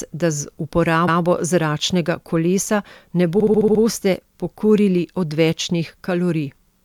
da z uporabo zračnega kolesa ne boste pokurili odvečnih kalorij.